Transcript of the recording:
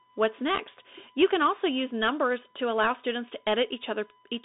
what's next. You can also use numbers to allow students to edit each other each